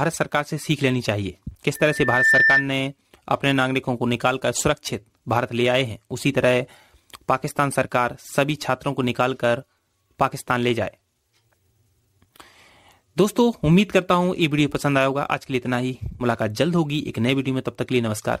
भारत सरकार से सीख लेनी चाहिए किस तरह से भारत सरकार ने अपने नागरिकों को निकालकर सुरक्षित भारत ले आए हैं उसी तरह पाकिस्तान सरकार सभी छात्रों को निकालकर पाकिस्तान ले जाए दोस्तों उम्मीद करता हूं ये वीडियो पसंद आया होगा आज के लिए इतना ही मुलाकात जल्द होगी एक नए वीडियो में तब तक के लिए नमस्कार